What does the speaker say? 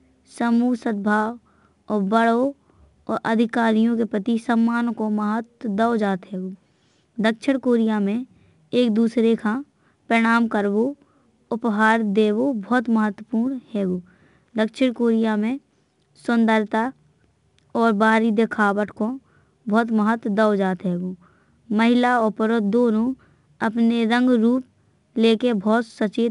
पुरोगामी सद्भाव और बड़ों। और अधिकारियों के प्रति सम्मान को महत्व दिया जाता है। दक्षिण कोरिया में एक दूसरे का प्रणाम करना और उपहार देना बहुत महत्वपूर्ण है। दक्षिण कोरिया में सुंदरता और बाहरी दिखावट को बहुत महत्व दिया जाता है। महिला और पुरुष दोनों अपने रंग रूप लेकर बहुत सचेत